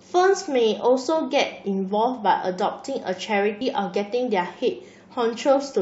firms may also get involve by adopting a charity or getting their head honchos to